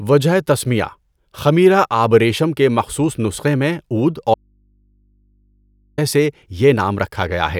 وجہ تسمیہ: خمیرہ آبریشم کے مخصوص نسخہ میں عود وجہ سے یہ نام رکھا گیا ہے۔